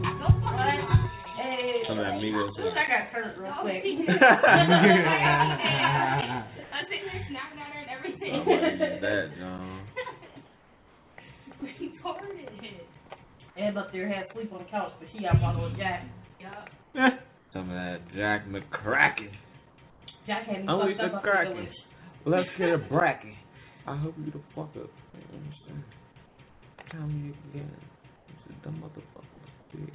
her real oh, quick. She I'm, taking her sitting here her and everything. Somebody's that, John. Retarded. Ed up there had sleep on the couch, but she got out with Jack. Yup. Some of that Jack McCracken. Jack had me fucked up up the village. Let's get a bracket. I hope you the fuck up. You understand? Count me again. It's a dumb motherfucker. Bitch,